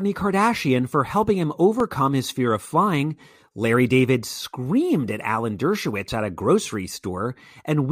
Kardashian for helping him overcome his fear of flying. Larry David screamed at Alan Dershowitz at a grocery store, and